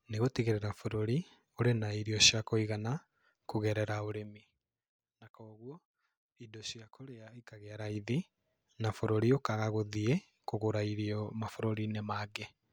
nĩ gũtigĩrĩra bũrũri ũrĩ na irio cia kũigana kũgerera ũrĩmi, na koguo indo cia kũrĩa ikagĩa raithi na bũrũri ũkaaga gũthiĩ kũgũra irio mabũrũri-inĩ mangĩ.